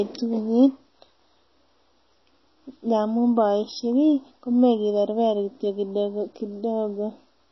betunyin ngamun boisiek ih komoe kiberber kityo kidogo kidogo